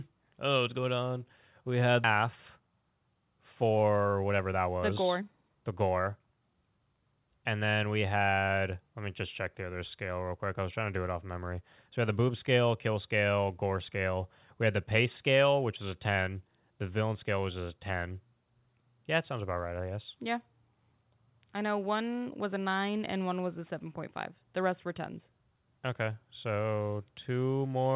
Oh, what's going on? We had half for whatever that was. The gore. The gore. And then we had, let me just check the other scale real quick. I was trying to do it off memory. So we had the boob scale, kill scale, gore scale. We had the pace scale, which was a 10. The villain scale, which was a 10. Yeah, it sounds about right, I guess. Yeah. I know one was a nine and one was a 7.5. The rest were tens. Okay. So two more